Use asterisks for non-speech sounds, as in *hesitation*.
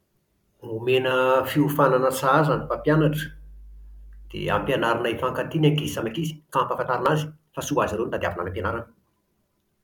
Omena *hesitation* fiofanana sahaza ny mpampianatra. Dia ampianarina hifankatia ny ankizy samy ankizy. Ka ampianarina azy fa soa ho azy ireo no tadiavina any am-pianarana